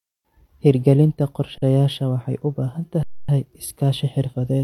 Hirgelinta qorshayaasha waxay u baahan tahay iskaashi xirfadeed.